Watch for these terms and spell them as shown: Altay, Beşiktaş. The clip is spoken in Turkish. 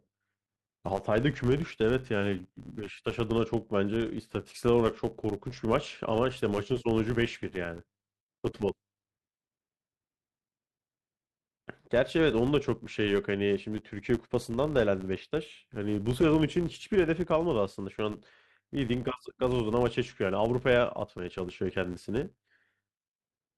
Altay'da küme düştü. Evet yani Beşiktaş adına çok bence istatistiksel olarak çok korkunç bir maç. Ama işte maçın sonucu beş bir yani. Futbol. Gerçi evet onun da çok bir şey yok. Hani şimdi Türkiye Kupası'ndan da elendi Beşiktaş. Hani bu sezon için hiçbir hedefi kalmadı aslında. Şu an bildiğin gaz, gazozuna maça çıkıyor. Yani Avrupa'ya atmaya çalışıyor kendisini.